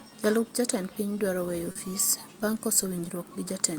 Jalup jatend piny dwaro weyo ofis bang` koso winjruok gi jatend